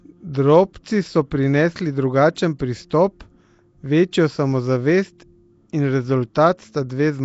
Drobci so prinesli drugačen pristop, večjo samozavest in rezultat sta dve